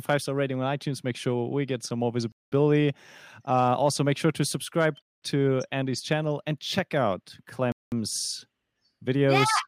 five star rating on iTunes. Make sure we get some more visibility. Uh, also, make sure to subscribe to Andy's channel and check out Clem's videos,